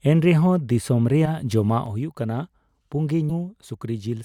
ᱮᱱᱨᱮᱦᱚᱸ, ᱫᱤᱥᱚᱢ ᱨᱮᱭᱟᱜ ᱡᱚᱢᱟᱜ ᱦᱩᱭᱩᱜ ᱠᱟᱱᱟ ᱯᱩᱸᱜᱤ ᱧᱩ ᱥᱩᱠᱨᱤ ᱡᱤᱞ